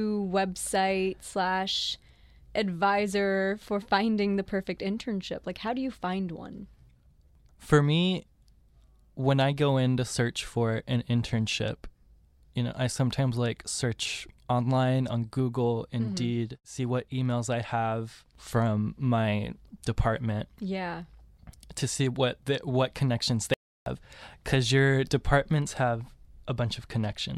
website slash advisor for finding the perfect internship? Like, how do you find one? For me, when I go in to search for an internship, you know, I sometimes like search online on Google, mm-hmm. Indeed, mm-hmm. see what emails I have from my department. Yeah. To see what the, what connections they have, because your departments have a bunch of connections